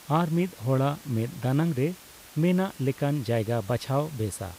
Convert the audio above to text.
ᱟᱨ ᱢᱤᱫ ᱦᱚᱲᱟᱜ ᱢᱮᱫ ᱫᱟᱱᱟᱝ ᱨᱮ ᱢᱮᱱᱟᱜ ᱞᱮᱠᱟᱱ ᱡᱟᱭᱜᱟ ᱵᱟᱪᱷᱟᱣ ᱵᱮᱥᱼᱟ ᱾